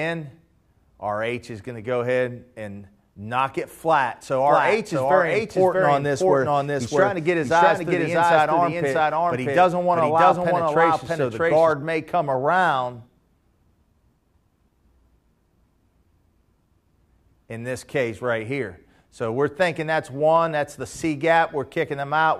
in, RH is going to go ahead and knock it flat. So RH is very important on this where he's trying to get his eyes through the inside armpit, but he doesn't want to allow penetration so the guard may come around. In this case right here. So we're thinking that's one, that's the C gap. We're kicking them out.